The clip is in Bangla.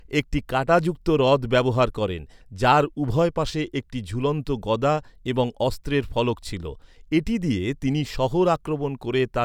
একটি কাঁটাযুক্ত রথ ব্যবহার করেন, যার উভয় পাশে একটি ঝুলন্ত গদা এবং অস্ত্রের ফলক ছিল। এটি দিয়ে তিনি শহর আক্রমণ ক’রে তা